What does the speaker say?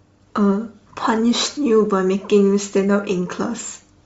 uh punish you by making you stand up in class